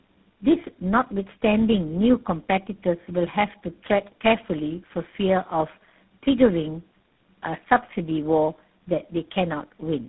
this notwithstanding new competitors will have to tread carefully for fear of triggering a subsidy war that they cannot win